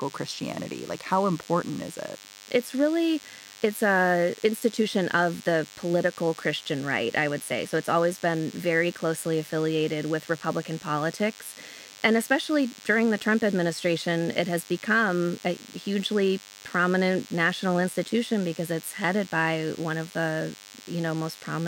Christianity? Like how important is it? It's really it's a institution of the political Christian right, I would say. So it's always been very closely affiliated with Republican politics. And especially during the Trump administration, it has become a hugely prominent national institution because it's headed by one of the, you know, most prominent